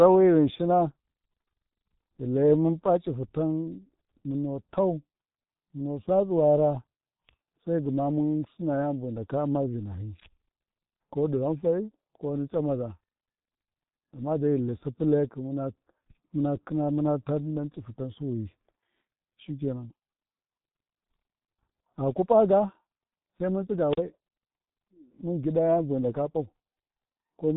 rawi Ghinshina ghi layi mun P’a C’iftana mu tau mu Sa tsuwara, Sai gma mun Sina Yani bu ghi ndaka Umma Vina hyi, ko ɗi ghanfai koni C’amaʒa, amma dai ghi, Sai ghi Sap Layakhi muna khina muna taa nan C’iftan suwayi shikenan, gha bu P’a ga, Sai mun tsiga we, mun gyiɗa yani bu ghi ndaka P’au, ko